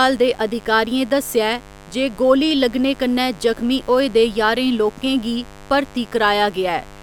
दे अधिकारियें दस्सेआ ऐ जे गोली लग्गने कन्नै जखमी होए दे ञारें लोकें गी भर्ती कराया गेआ ऐ